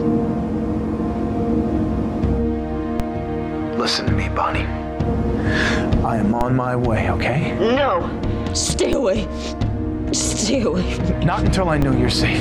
Listen to me, Bonnie. I am on my way, okay? No. Stay away. Stay away. Not until I know you're safe.